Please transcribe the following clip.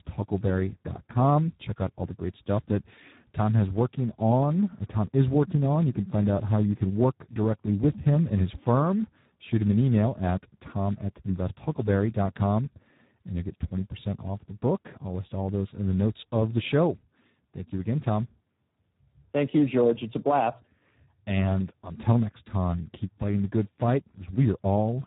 investhuckleberry.com. Check out all the great stuff that Tom has working on, or Tom is working on. You can find out how you can work directly with him and his firm. Shoot him an email at tom at investhuckleberry.com, and you'll get 20% off the book. I'll list all those in the notes of the show. Thank you again, Tom. Thank you, George. It's a blast. And until next time, keep fighting the good fight because we are all